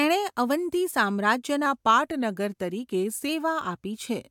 તેણે અવંતી સામ્રાજ્યના પાટનગર તરીકે સેવા આપી છે.